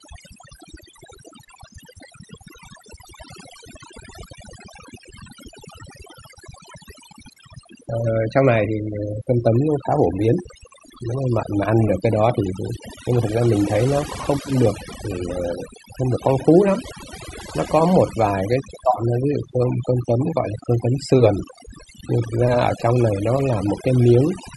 ờ, trong này thì ờ, cơm tấm nó khá phổ biến nếu mà bạn mà ăn được cái đó thì nhưng mà thực ra mình thấy nó không được ừ, ờ, không được phong phú lắm nó có một vài cái lựa chọn thôi. ví dụ tôm cơm tấm gọi là cơm tấm sườn nhưng thực ra ở trong này nó là một cái miếng